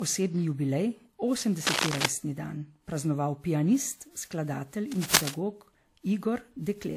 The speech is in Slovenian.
osebni jubilej, osemdeseti rojstni dan, praznoval pianist, skladatelj in pedagog Igor Dekleva.